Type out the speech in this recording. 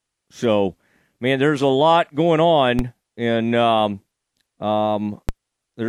So, man, there's a lot going on, and um, um, there's